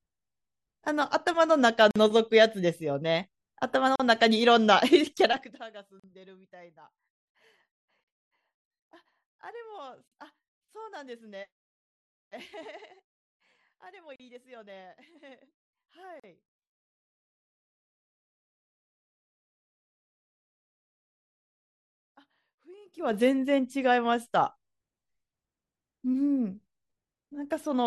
あの、頭の中覗くやつですよね。頭の中にいろんな キャラクターが住んでるみたいな。あ、あれも、あ、そうなんですね。あれもいいですよね。はい。あ、雰囲気は全然違いました。うん。なんかそ